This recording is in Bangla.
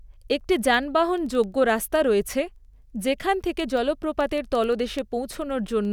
একটি যানবাহনযোগ্য রাস্তা রয়েছে, যেখান থেকে জলপ্রপাতের তলদেশে পৌঁছানোর জন্য